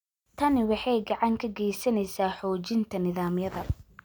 Tani waxay gacan ka geysaneysaa xoojinta nidaamyada.